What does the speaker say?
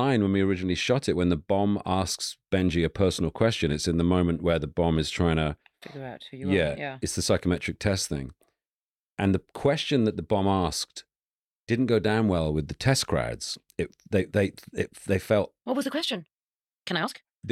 line when we originally shot it when the bomb asks Benji a personal question. It's in the moment where the bomb is trying to figure out who you yeah, are. Yeah, it's the psychometric test thing. And the question that the bomb asked didn't go down well with the test crowds. It, they, they, it, they felt. What was the question? Can I ask? Did